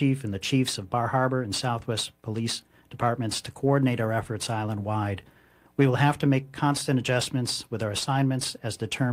chief and the chiefs of Bar Harbor and Southwest police departments to coordinate our efforts island wide. We will have to make constant adjustments with our assignments as determined